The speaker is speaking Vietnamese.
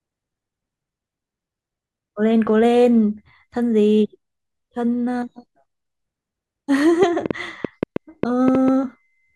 cố lên cố lên thân gì thân ờ, ờ,